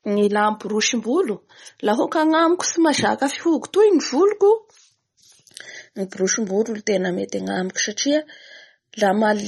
Ny ilà borosimbolo laha hokany agnamiko tsy mahazaka fihogo toy ny voloko ny borosimbolo ro tene mety agnamiko satria, la